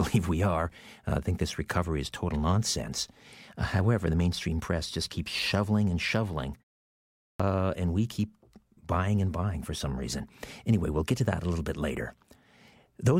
believe we are, uh, I think this recovery is total nonsense. Uh, however, the mainstream press just keeps shoveling and shoveling, and we keep buying and buying for some reason. Anyway, we'll get to that a little bit later. Those